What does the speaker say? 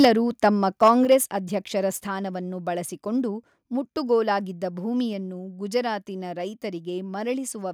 ತಮ್ಮ ಕಾಂಗ್ರೆಸ್ ಅಧ್ಯಕ್ಷರ ಸ್ಥಾನವನ್ನು ಬಳಸಿಕೊಂಡು ಮುಟ್ಟುಗೋಲಾಗಿದ್ದ ಭೂಮಿಯನ್ನು ಗುಜರಾತಿನ ರೈತರಿಗೆ ಮರಳಿಸುವ